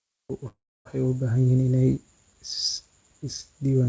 Muwaadiniintu waxay u baahan yihiin inay is-diiwaangeliyaan